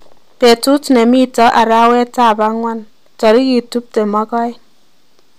Betut nemito arawetap angwan, tarik tuptem ak aeng